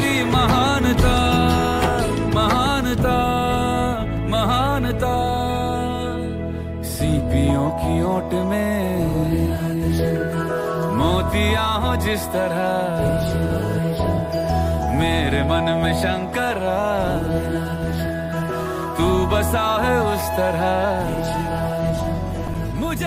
महानता महानता महानता सीपियों की ओट में पिया हो जिस तरह मेरे मन में शंकर तू बसा है उस तरह मुझे